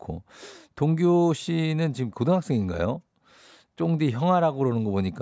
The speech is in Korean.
그렇고. 동규 씨는 지금 고등학생인가요? 쫑디 형아라고 그러는 거 보니까